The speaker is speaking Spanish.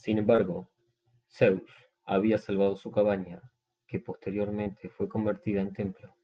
Sin embargo, Zeus había salvado su cabaña, que posteriormente fue convertida en templo.